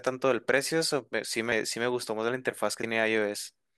tanto del precio, so- pe- sí me, sí me gustó más la interfaz que tiene iOS.